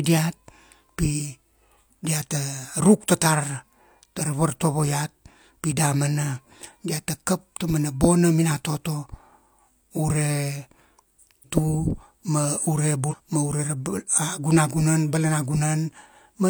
diat, pi dia ta ruk tatar ta ra vartovo iat, pi damana dia ta kap ta mana bona minatoto, ure, matanitu ma ure bula ma ure ra a gunagunan, bala na gunan ma